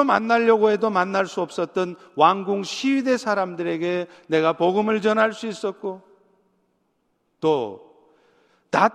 만나려고 해도 만날 수 없었던 왕궁 시위대 사람들에게 내가 복음을 전할 수 있었고 또 나